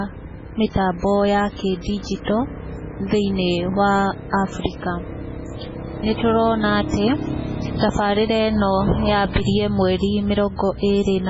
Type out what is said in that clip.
mĩtambo ya kĩdijito, thĩniĩ wa Africa. Nĩtũrona atĩ, tabarĩra ĩno yambirie mweri mĩrongo ĩrĩ na